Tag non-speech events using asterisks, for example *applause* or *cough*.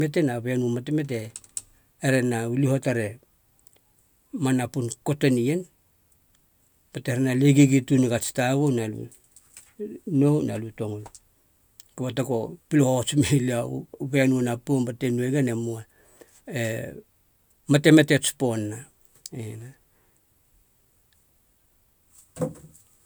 metemetena, benu metemete, *noise* here na u liho tare ma napun kote nien bate here na lie gigi tunegu ats tabubu na liu *hesitation* *noise* nou na liu tongolo, kaba tego pele hohots *laughs* meilia u benuna poum balia te nouegen, emoa, e metemete t'spona ena